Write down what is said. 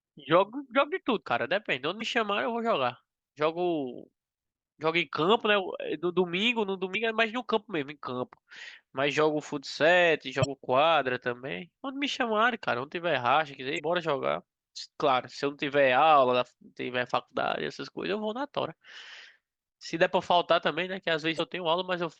Jogo, jogo de tudo, cara. Depende. Onde me chamarem, eu vou jogar. Jogo, jogo em campo, né? No domingo, no domingo é mais no campo mesmo, em campo. Mas jogo futsal, jogo quadra também. Onde me chamarem, cara. Onde tiver racha, quiser ir, bora jogar. S- Claro, se eu não tiver aula, não tiver faculdade, essas coisas, eu vou na tora. Se der pra faltar também, né? Que às vezes eu tenho aula, mas eu